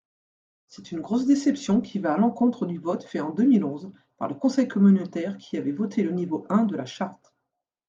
C’est une grosse déception qui va à l’encontre du vote fait en deux mille onze par le conseil communautaire qui avait voté le niveau un de la charte.